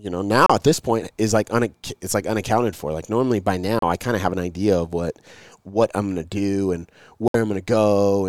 you know now at this point is like un, it's like unaccounted for. Like normally by now, I kind of have an idea of what what I'm gonna do and where I'm gonna go